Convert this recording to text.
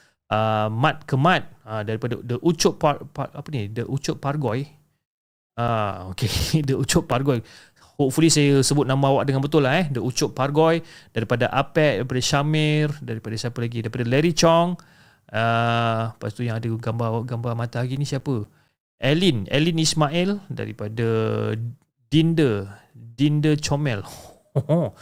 uh, Mat Kemat, uh, daripada The Ucup Par, Par, apa ni? The Ucup Pargoy. Ah, okay. The Ucup Pargoy hopefully saya sebut nama awak dengan betul lah eh. The Ucup Pargoy daripada Apek, daripada Shamir, daripada siapa lagi? Daripada Larry Chong. Uh, lepas tu yang ada gambar gambar mata matahari ni siapa? Elin, Elin Ismail daripada Dinda, Dinda Chomel. Oh,